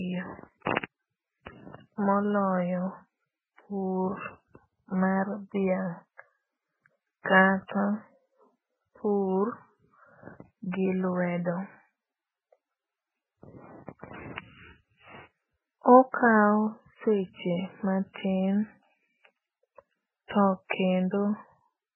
moloyo pur mar dhiang' kata our gi lwedo. Okaw seche matin to kendo